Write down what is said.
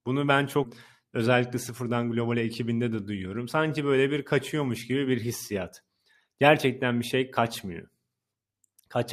Bunu ben çok Özellikle sıfırdan global ekibinde de duyuyorum. Sanki böyle bir kaçıyormuş gibi bir hissiyat. Gerçekten bir şey kaçmıyor. Kaçan